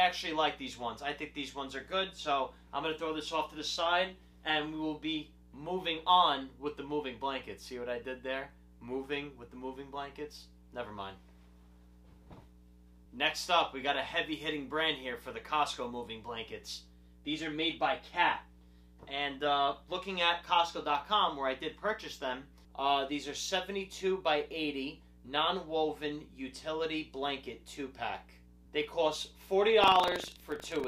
actually like these ones. I think these ones are good, so I'm going to throw this off to the side and we will be moving on with the moving blankets. See what I did there? Moving with the moving blankets? Never mind. Next up, we got a heavy hitting brand here for the Costco moving blankets. These are made by Cat. And uh, looking at Costco.com, where I did purchase them, uh, these are 72 by 80 non woven utility blanket two pack. They cost $40 for two